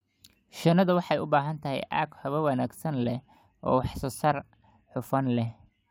Shinnidu waxay u baahan tahay aag hawo wanaagsan leh oo wax soo saar hufan leh.